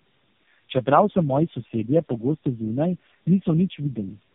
Čeprav so moji sosedje pogosto zunaj, niso nič videli.